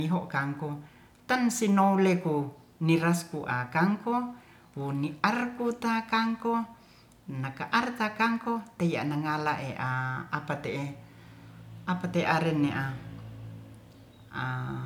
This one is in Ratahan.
mamiho kangkong tan sinole ko niras ko akang ko oniar ko takangkong naka ata kangkong teya anangala a apate'e apate'e aren ne a